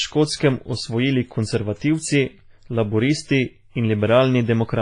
Škotskem osvojili konservativci, laburisti in liberalni